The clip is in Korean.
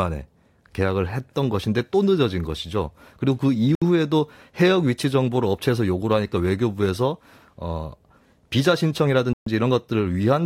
만에 계약을 했던 것인데 또 늦어진 것이죠. 그리고 그 이후에도 해역 위치 정보를 업체에서 요구를 하니까 외교부에서 어 비자 신청이라든지 이런 것들을 위한